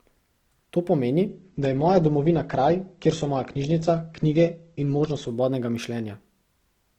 To pomeni, da je moja domovina kraj, kjer so moja knjižnica, knjige in možnost svobodnega mišljenja.